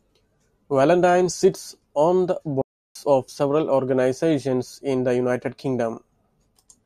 Valentine sits on the boards of several organisations in the United Kingdom.